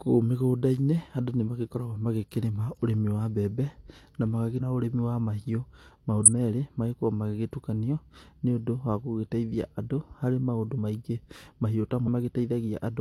Kũu mĩgũnda-inĩ andũ nĩmagĩkoragwo magĩkĩrĩma ũrĩmi wa mbembe, na magagĩtukania na ũrĩmi wa mahiũ, maũndũ merĩ magĩkorwo magĩgĩtukanio nĩũndũ wa gũgĩtĩithia andũ harĩ maũndũ maingĩ, mahiũ ta nĩmagĩteithagia andũ